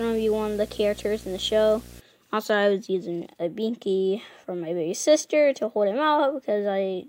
gonna be one of the characters in the show. Also I was using a binky from my baby sister to hold him up because I